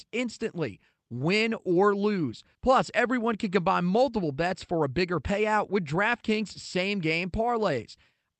instantly win or lose. Plus, everyone can combine multiple bets for a bigger payout with DraftKings same game parlays.